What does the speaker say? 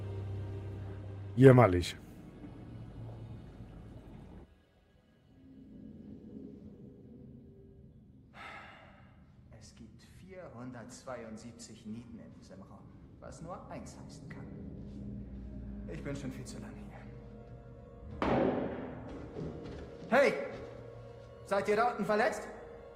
Jämmerlich. Es gibt 472 Nieten in diesem Raum, was nur eins heißen kann. Ich bin schon viel zu lange hier. Hey! Seid ihr da unten verletzt?